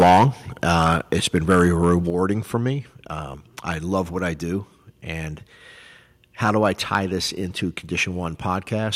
long. Uh, it's been very rewarding for me. Um, I love what I do, and how do I tie this into Condition One podcast?